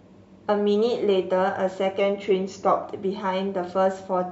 a minute later a second train stopped behind the first faulty